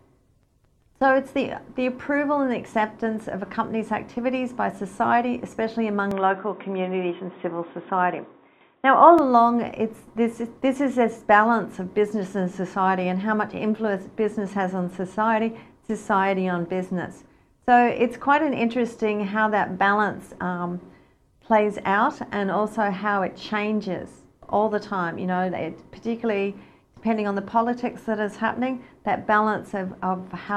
So it's the, the approval and acceptance of a company's activities by society, especially among local communities and civil society. Now, all along, it's this, this is this balance of business and society and how much influence business has on society, society on business. So it's quite an interesting how that balance um, plays out and also how it changes all the time, you know, it, particularly depending on the politics that is happening, that balance of, of how